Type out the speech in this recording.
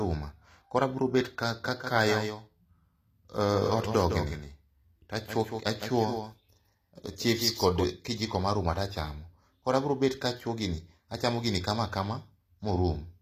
uma. Koro abiro bet kakayo hotdogni to achuoyo chips kod kijiko mar umani to achamo. Koro abiro bet ka achuo gini achamo gini kama kama ma orum.